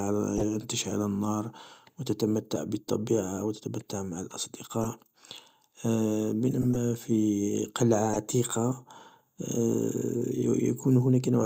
تشعل النارو تتمتع بالطبيعة و تتمتع مع الأصدقاء، بينما في قلعة عتيقة يكون هناك نوع